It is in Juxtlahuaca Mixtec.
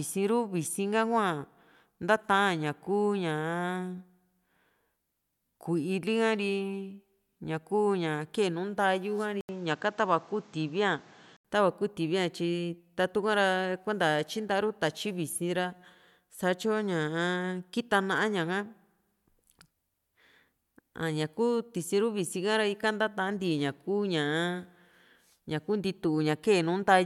tiisi ru visi´n ha hua ntata ña kuu ñaa ku´ili ka ri ñaku ña kee nu ntayuka ri ñaka tava in kuu tivi´a tava in kuu tivi´a tyi ta tu´kara kuenta tyintaru tatyi visi ra satyo ña kita na´a ñaka a ña kuu tisi ru visi´n ka ra ika nta´ta ntii ña kuu ñaa ñaku ntiitu ña kee nùù